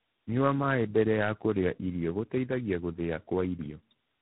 Nyua mae mbere ya kũrĩa irio gũteĩthagĩa gũthĩa kwa irio